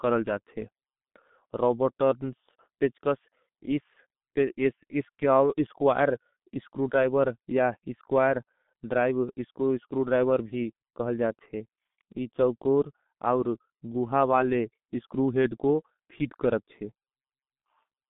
करल जा है ळैकोर ऑर गुहाने स्कुरू। हे पेचकस के लिए सबसे आशुषत है।